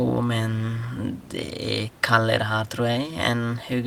òg, men det er kaldere her, tror jeg, enn